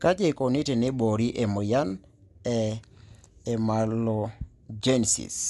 Kaji eikoni teneibori emoyian e amelogenesis?